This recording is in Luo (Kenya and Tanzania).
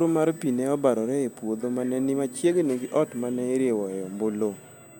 mar pii ne obarore e puodho mane ni machiegini gi ot mane iriwoe ombulu.